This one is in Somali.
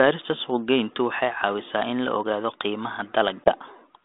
suuqgeyntu waxay caawisaa in la ogaado qiimaha dalagga.